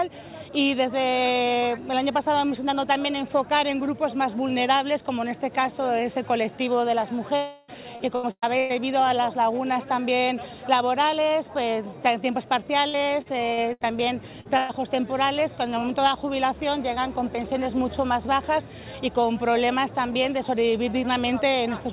y desde el año pasado hemos intentado también enfocar en grupos más vulnerables, como en este caso es el colectivo de las mujeres, que como sabéis, debido a las lagunas también laborales, pues, tiempos parciales, eh, también trabajos temporales, cuando en el momento de la jubilación llegan con pensiones mucho más bajas y con problemas también de sobrevivir dignamente en estos